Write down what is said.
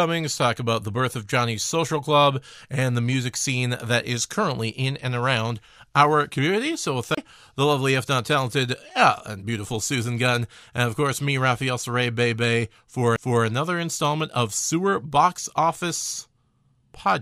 talk about the birth of Johnny's Social Club, and the music scene that is currently in and around our community. So thanks the lovely, if not talented, yeah, and beautiful Susan Gunn, and of course me, Raphael Saray Bebe, for another installment of Sewer Box Office